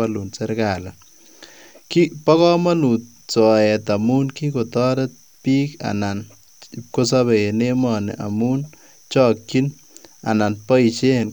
kowolun serkali, bokomonut soet amun kikotoret bik anan kipkosobee en emoni amun chokjin anan boisien